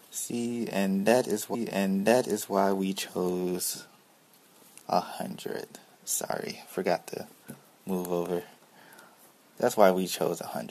See, and that is why we chose a hundred. Sorry, forgot to move over. That's why we chose a hundred.